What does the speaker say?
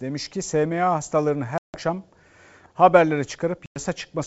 demiş ki SMA hastalarını her akşam haberlere çıkarıp yasa çıkmasına